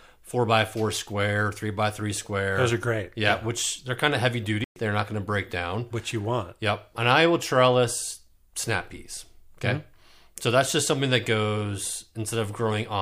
four by four square, three by three square. Those are great. Yeah, yeah. which they're kind of heavy duty. They're not going to break down. Which you want. Yep. An Iowa trellis snap peas. Okay. Mm-hmm. So that's just something that goes instead of growing on